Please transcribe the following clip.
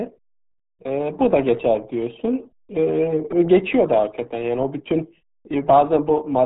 E, bu da geçer diyorsun. E, ve geçiyor da hakikaten. Yani o bütün e, bazen bu